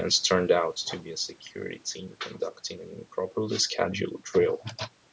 turned out to be a security team conducting an improperly scheduled drill.